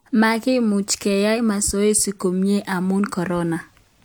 Makiimuch keyai masoesi komye amuu Korona